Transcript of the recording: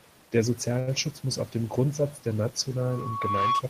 Der Sozialschutz muss auf dem Grundsatz der nationalen und gemeinschaftlichen